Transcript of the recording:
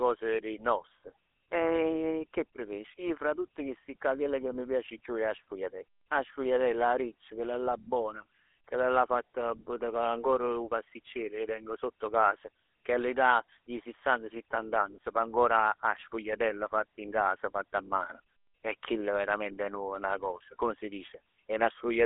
cos de 'e noste. E che preferisco? Io fra tutte chesteccà, chella ch' m' piace 'e chiù è 'a sfugliatell. 'A sfugliatell, 'a riccia, chellallà bona, chellallà fatta ancor dò pasticciere ca teng sotto casa, che all'età 'e sessant, settant anni s' fa ancora 'a sfugliatella fatta in casa fatta a mano. E chell verament è nu, è 'na cos. Comm s' dice, è 'na sfugliatell,